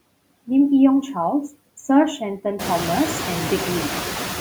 Lim Yi Yong Charles Sir Shenton Thomas and Dick Lee